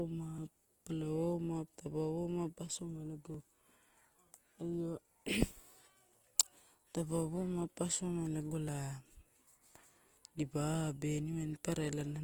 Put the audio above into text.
warmup, pa lo warmup. Taupa warmup aso ma lago io taupa warmup asoma lago ela dipa abe, nimeni papara ela nalo